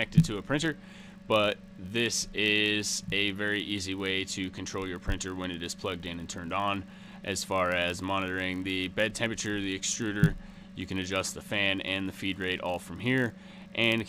connected to a printer, but this is a very easy way to control your printer when it is plugged in and turned on as far as monitoring the bed temperature, the extruder. You can adjust the fan and the feed rate all from here and